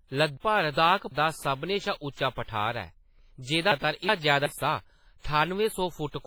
लद्दाख भारत दा सभनें शा उच्चा पठार ऐ, जेह्‌दा जैदातर हिस्सा ठान्नुएं फुट